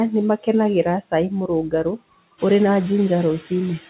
nĩ makenagĩra cai mũrũngarũ ũrĩ na ginger rũcinĩ.